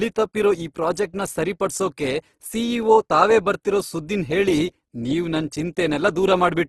ಹಳಿತಪ್ಪಿರೋ ಈ ಪ್ರಾಜೆಕ್ಟ್ನ ಸರಿಪಡ್ಸೋಕೆ ಸಿ.ಇ.ಒ. ತಾವೇ ಬರ್ತಿರೋ ಸುದ್ದಿನ್ ಹೇಳಿ ನೀವ್ ನನ್ ಚಿಂತೆನೆಲ್ಲ ದೂರ ಮಾಡ್ಬಿಟ್ರಿ!